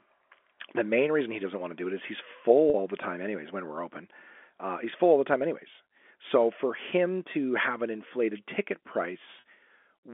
the main reason he doesn't want to do it is he's full all the time, anyways, when we're open. Uh, he's full all the time, anyways. So for him to have an inflated ticket price